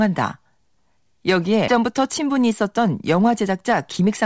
사용한다. 여기에 이전부터 친분이 있었던 영화 제작자 김익상